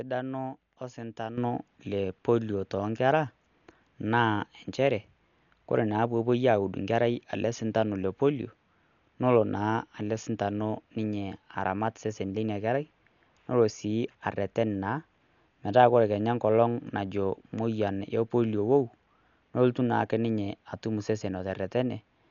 esidano le osintano le Polio too inkera, naa nchere, ore naa peepuoi aud enkerai ee sintano le Polio, nelo naa ele sintanu alo aramat osesn le ina kerai, nelo sii areten ina kerai, metaa ore sii enkolong' naa najo emoyian e Polio wuou, nelotu naake ninye atum osesen oteretene,